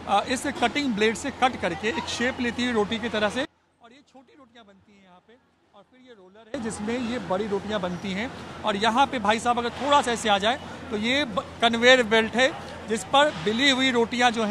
इस cutting blade से cut करके एक शेप लेती है रोटी की तरह से और ये छोटी रोटियाँ बनती हैं यहाँ पे और फिर ये रोलर है जिसमें ये बड़ी रोटियाँ बनती हैं और यहाँ पे भाई साहब अगर थोड़ा सा ऐसे आ जाए तो ये कन्वेयर बेल्ट है जिस पर बिली हुई रोटियाँ जो